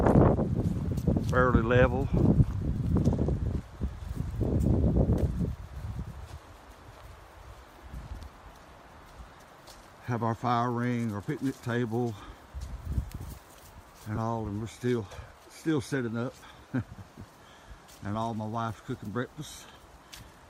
wide. fairly level. have our fire ring, our picnic table, and all, and we're still, still setting up. and all my wife's cooking breakfast.